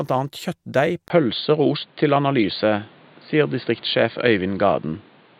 blant annet kjøttdeig, pølser og ost til analyse, sier distriktssjef Øivind Gaden.